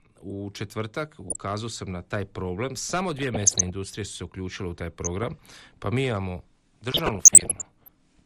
u četvrtak ukazao sam na taj problem. Samo dvije mesne industrije su se uključile u taj program, pa mi imamo državnu firmu,